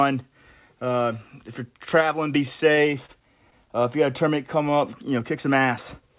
fun. Uh, if you're traveling, be safe. Uh, if you got a tournament come up, you know, kick some ass.